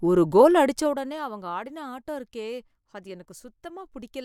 ஒரு கோல் அடிச்ச ஒடனே அவங்க ஆடின ஆட்டம் இருக்கே, அது எனக்கு சுத்தமாப் புடிக்கல